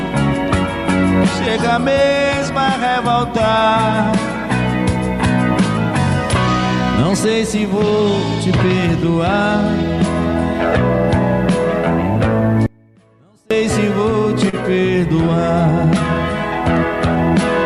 chega mesmo a revoltar. Não sei se vou te perdoar. sei se vou te perdoar.